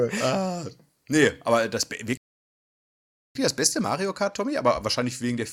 Ah. Nee, aber das wirklich das beste Mario Kart, Tommy, aber wahrscheinlich wegen der